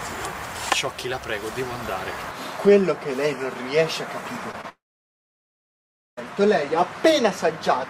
Oddio, sciocchi la prego, devo andare. Quello che lei non riesce a capire momento lei ha appena assaggiato